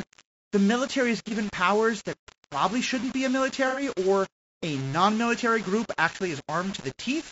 the military is given powers that probably shouldn't be a military, or a non military group actually is armed to the teeth.